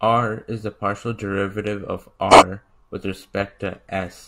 "R" is the partial derivative of "R" with respect to "s".